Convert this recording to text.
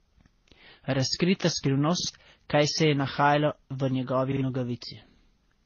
Razkrita skrivnost, kaj se je nahajalo v njegovi nogavici!